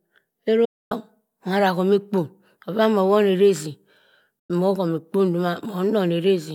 erongha mma nah wuh meh ekpon ova muh owoni ereze umuhomze ekpon duma meh wonne ereze